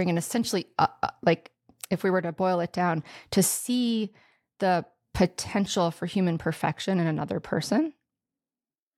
and essentially uh, uh, like if we were to boil it down to see the potential for human perfection in another person